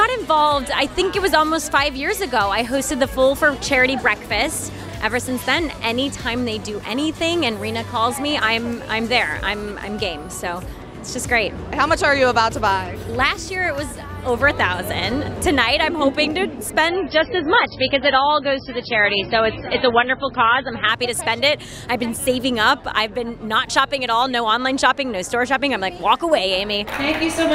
got involved, I think it was almost five years ago. I hosted the Full for Charity Breakfast. Ever since then, anytime they do anything and Rena calls me, I'm I'm there. I'm I'm game. So it's just great. How much are you about to buy? Last year it was over a thousand. Tonight, I'm hoping to spend just as much because it all goes to the charity. So it's it's a wonderful cause. I'm happy to spend it. I've been saving up. I've been not shopping at all. No online shopping. No store shopping. I'm like, walk away, Amy. Thank you so